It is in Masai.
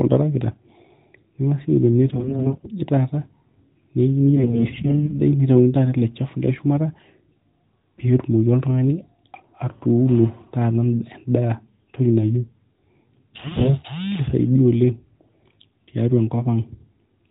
toltirakita ningas aitanyu kuna kujit taata neyeu nireemi esiadai taata ele chafu le shumata peetumoki oltung'ani atuuno taata edaa entoki nayeu neeku kisaidia oleng tiatua enkop ang'